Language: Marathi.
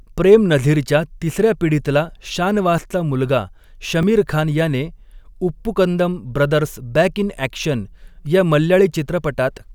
प्रेम नझीरच्या तिसऱ्या पिढीतला शानवासचा मुलगा शमीर खान याने 'Uppukandam brothers back in action' या मल्याळी चित्रपटात